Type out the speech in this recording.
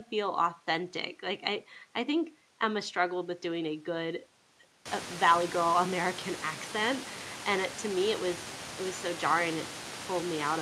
feel authentic. Like I I think Emma struggled with doing a good uh, Valley Girl American accent, and it, to me it was it was so jarring. It pulled me out